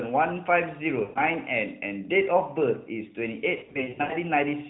one five zero nine N and date of birth is twenty eight May nineteen ninety